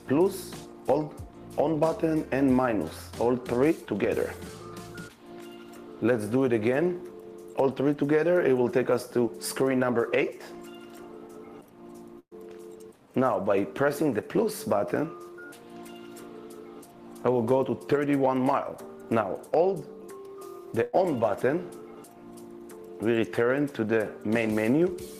plus, hold on button and minus, all three together. Let's do it again, all three together. It will take us to screen number eight. Now by pressing the plus button, I will go to 31 mile. Now hold the on button, we return to the main menu.